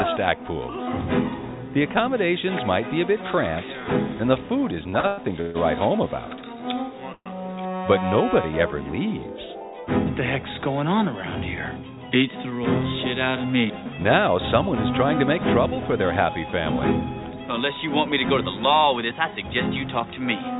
Stackpools. The accommodations might be a bit cramped, and the food is nothing to write home about. But nobody ever leaves. What the heck's going on around here? Beats the rules, shit out of me. Now someone is trying to make trouble for their happy family. Unless you want me to go to the law with this, I suggest you talk to me.